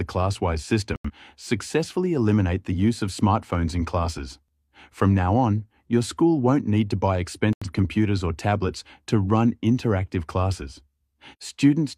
the ClassWise system, successfully eliminate the use of smartphones in classes. From now on, your school won't need to buy expensive computers or tablets to run interactive classes. Students